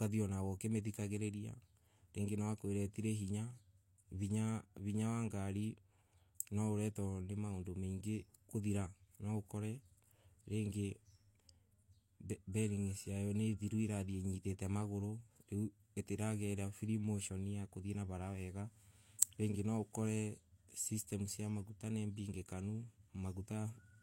onawe ukimithikagiriria, ringi nwa akwire itiri hinya, vinya wa ngari nwa ore tondo ni maondo mengay kothiranwaokori rangay boring siayo ninthiru irathe inyitate magoru riu itiragerera free motioni ya kuthii na vara wega riingi nwaokore system sia maguta nimbigakanu maguta